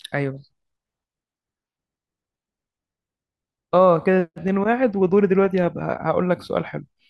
أيوه اه كده 2 1 ودوري دلوقتي هبقى هقول لك سؤال حلو